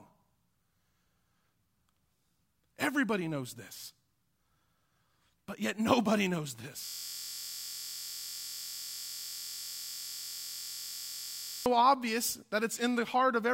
Everybody knows this. But yet nobody knows this. so obvious that it's in the heart of